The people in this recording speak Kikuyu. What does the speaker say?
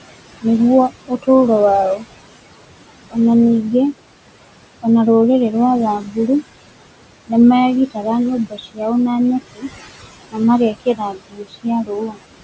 nĩguo ũtũro wao. Ona ningĩ rũrĩrĩ rwa thamburu nĩ megĩtaga nyũmba ciao na nyeki na magekĩra nguo cia rũwa.